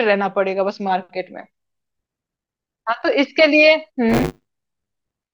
रहना पड़ेगा बस मार्केट में हाँ तो इसके लिए हम्म